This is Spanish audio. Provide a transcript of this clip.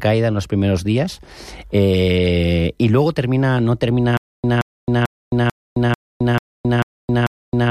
caída en los primeros días eh, y luego termina, no termina